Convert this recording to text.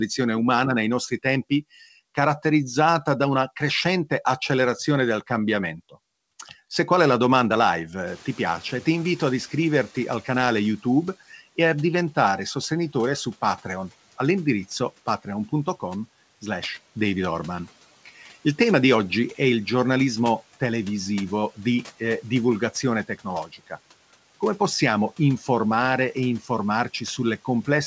condizione umana nei nostri tempi, caratterizzata da una crescente accelerazione del cambiamento. Se qual è la domanda live eh, ti piace, ti invito ad iscriverti al canale YouTube e a diventare sostenitore su Patreon all'indirizzo patreon.com slash David Orban. Il tema di oggi è il giornalismo televisivo di eh, divulgazione tecnologica come possiamo informare e informarci sulle complesse